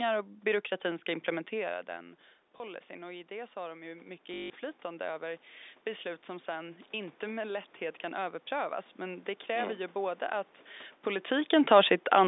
och byråkratin ska implementera den policyn. Och I det så har de ju mycket inflytande över beslut som sen inte med lätthet kan överprövas. Men det kräver mm. ju både att politiken tar sitt